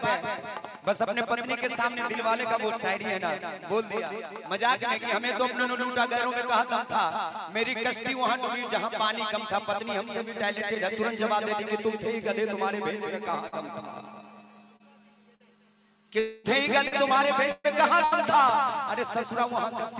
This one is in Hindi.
है बस अपने पत्नी के सामने दिलवाले का वो शायरी है ना बोल दिया मजाक नहीं कि हमें तो अपने लूटा में कहा कम था मेरी कश्ती वहां डूबी जहां पानी कम था पत्नी हमसे भी टैलेंटेड है तुरंत जवाब दे दी कि तुम थे गधे तुम्हारे भेज में कहा कम था कि थे ही गली तुम्हारे भेजे में कहा दम था अरे ससुरा वहां कश्ती